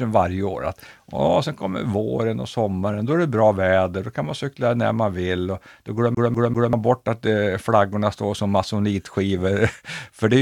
varje år att sen kommer våren och sommaren, då är det bra väder, då kan man cykla när man vill. Och då glömmer man bort att eh, flaggorna står som masonitskivor, för det